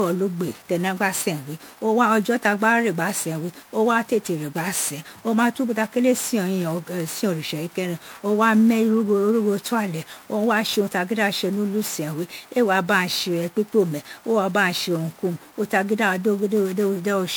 wo lo gbe tene gba sen we o wa ojo tagha re gha a sen we o wa tete re gba ra sen o ma tu bo ta kele sen oritse we keren o wa mu origho to ale o wa tse wun ti a gia da tse ni uli-usen we ee wa baghan tse ekpikpomen ee wa baghan tse urun ki urun, urun ta gin do owui